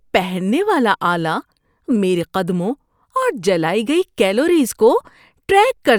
پہننے والا آلہ میرے قدموں اور جلائی گئی کیلوریز کو ٹریک کر